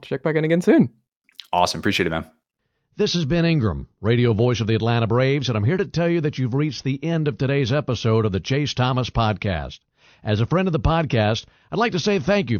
to check back in again soon. Awesome. Appreciate it, man. This is Ben Ingram, radio voice of the Atlanta Braves, and I'm here to tell you that you've reached the end of today's episode of the Chase Thomas Podcast. As a friend of the podcast, I'd like to say thank you